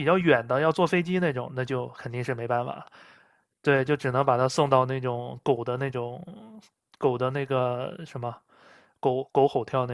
较远的，要坐飞机那种，那就肯定是没办法对，就只能把它送到那种狗的那种狗的那个什么狗狗吼跳那